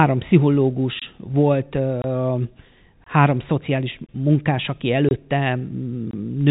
pszichológus, volt három szociális munkás, aki előtte mm,